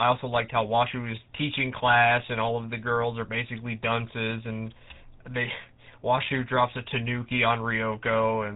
I also liked how Washu is teaching class, and all of the girls are basically dunces, and they Washu drops a Tanuki on Ryoko,